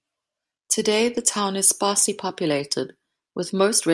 Today the town is sparsely populated, with most